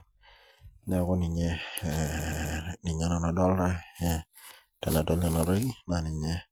neaku ninye nanu adolita tenadol enatoki neaku ninye